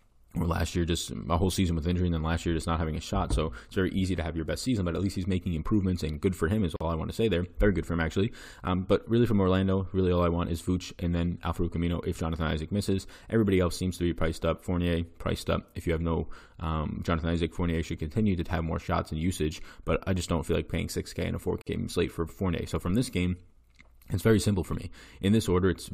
or last year just a whole season with injury and then last year just not having a shot so it's very easy to have your best season but at least he's making improvements and good for him is all i want to say there very good for him actually um, but really from orlando really all i want is Vooch and then Al-Farouq Aminu if jonathan isaac misses everybody else seems to be priced up fournier priced up if you have no um, jonathan isaac fournier should continue to have more shots and usage but i just don't feel like paying 6k in a 4 game slate for fournier so from this game it's very simple for me. In this order, it's